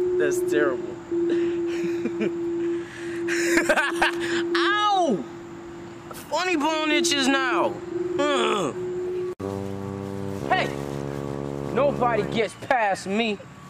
That's terrible. Ow! Funny bone itches now. Ugh. Hey! Nobody gets past me.